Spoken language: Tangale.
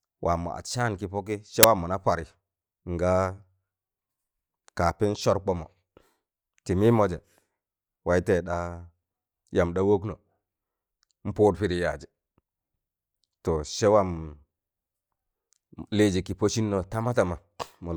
waam mọ at saan kị pọkị se wam mona pari nga kapin sọr kbọmọ tị mịịmọjẹ waịtẹị ɗa yam da wọknọ npụụd pịdị yaajị to sẹ waam Lịịjị ki pọsịnnọ tama tama mọn